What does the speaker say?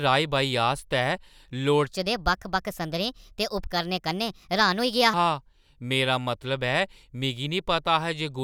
राही-बाही आस्तै लोड़चदे बक्ख-बक्ख संदरें ते उपकरणें कन्नै र्‌हान होई गेआ हा। मेरा मतलब ऐ, मिगी निं पता हा जे